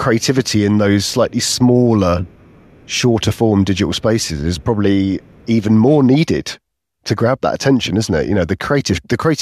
creativity in those slightly smaller, shorter form digital spaces is probably even more needed to grab that attention, isn't it? You know, the creative the creative